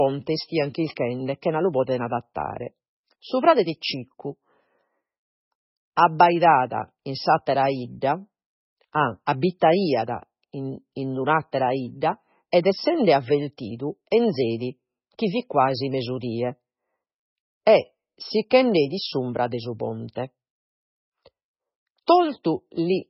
ponte istein chirchende chena lu podere agattare. Su frade de Cicu in s'attera 'idda abitaiat in d'un'attera 'idda ed essende avvertidu 'enzeit chi fit quasi mesudie, e si c'andeit in s'umbra su ponte. Toltu li